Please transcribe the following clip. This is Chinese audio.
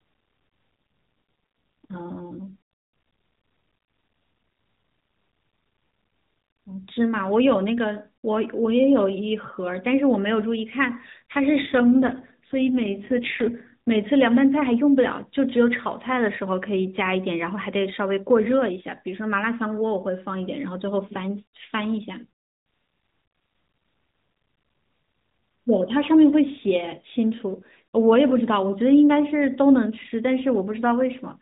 嗯。芝麻，我有那个，我我也有一盒儿但是我没有注意看，它是生的，所以每次吃，每次凉拌菜还用不了，就只有炒菜的时候可以加一点，然后还得稍微过热一下。比如说麻辣香锅，我会放一点，然后最后翻翻一下。有，它上面会写清楚，我也不知道，我觉得应该是都能吃，但是我不知道为什么。